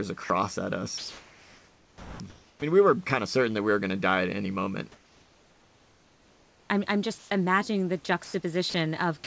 across at us. Um, I mean, we were kind of certain that we were going to die at any moment. I'm, I'm just imagining the juxtaposition of